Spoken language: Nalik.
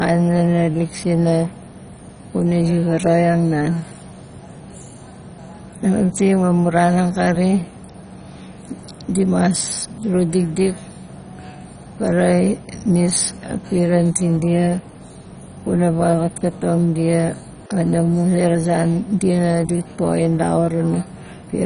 akanalik sina xuna zi vaaraxaiang nan masing ma mun ran akari dimas ru dikdik faraxain nis a piran sindia kuna voxatkatong dia pana mu zera zan dia nanga dit poxin laxur wana pira